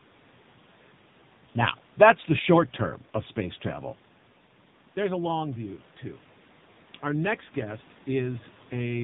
Now, that's the short term of space travel. There's a long view, too our next guest is a